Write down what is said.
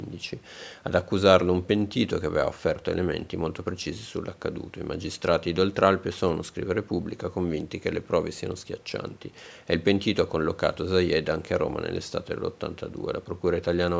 Ad accusarlo un pentito che aveva offerto elementi molto precisi sull'accaduto. I magistrati d'Oltralpe sono, scrive Repubblica, convinti che le prove siano schiaccianti e il pentito ha collocato Zayed anche a Roma nell'estate dell'82. La procura italiana